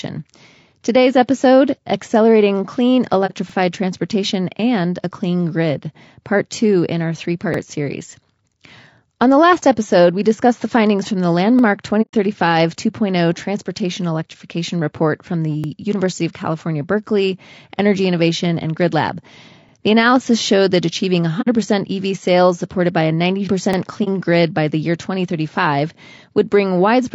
Today's episode Accelerating Clean Electrified Transportation and a Clean Grid, part two in our three part series. On the last episode, we discussed the findings from the landmark 2035 2.0 Transportation Electrification Report from the University of California, Berkeley, Energy Innovation, and GridLab. The analysis showed that achieving 100% EV sales supported by a 90% clean grid by the year 2035 would bring widespread